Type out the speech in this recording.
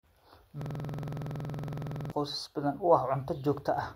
qoysas badan u ah cunto joogto ah.